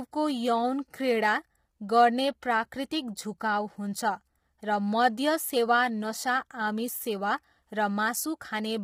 जीवको यौनक्रीडा गर्ने प्राकृतिक झुकाउ हुन्छ र मद्य सेवा नसा आमिष सेवा र मासु खाने